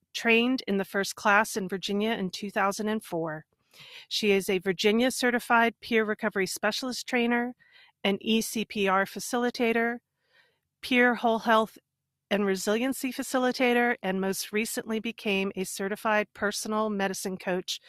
trained in the first class in Virginia in 2004. She is a Virginia certified peer recovery specialist trainer, an ECPR facilitator, peer whole health and resiliency facilitator, and most recently became a certified personal medicine coach